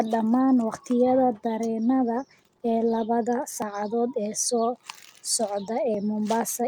dhammaan wakhtiyada tareenada ee labada saacadood ee soo socda ee mombasa